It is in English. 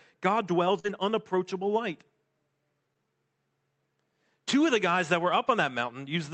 God dwells in unapproachable light. Two of the guys that were up on that mountain used the